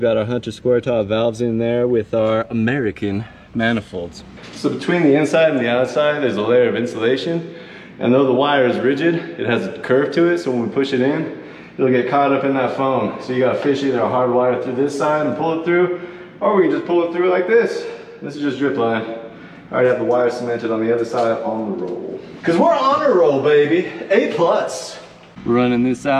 got our Hunter square top valves in there with our American manifolds. So between the inside and the outside, there's a layer of insulation. And though the wire is rigid, it has a curve to it. So when we push it in, it'll get caught up in that foam. So you gotta fish either a hard wire through this side and pull it through, or oh, we can just pull it through like this. This is just drip line. Already have the wire cemented on the other side on the roll. Cause we're on a roll, baby. A plus. We're running this out